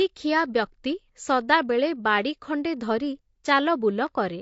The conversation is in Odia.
ଦହିଖିଆ ବ୍ୟକ୍ତି, ସଦାବେଳେ ବାଡ଼ି ଖଣ୍ଡେ ଧରି ଚାଲବୁଲ କରେ ।